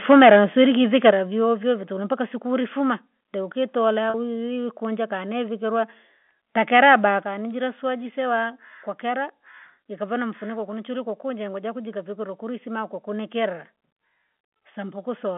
youkufumira usirikivikira vyovyo vitu mpaka siku ulifuma, deukitola kunja kani naivikirwa, takelaba kanjira swajisawa, kwa kera ikava na mfuniko kunuchure kukuje nguo jako jikavikira ukulisima kukunikera. Sampo